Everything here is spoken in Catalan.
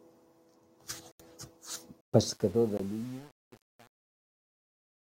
Pescador de llinya, és tard quan dina.